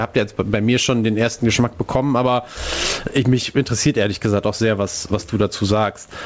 habt ja jetzt bei mir schon den ersten Geschmack bekommen, aber ich, mich interessiert ehrlich gesagt auch sehr, was, was du dazu sagst.